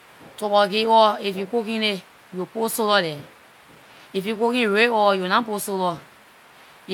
Tuborgee oil if you cooking it, you will put soda there. If you cooking red oil, you will nah put soda.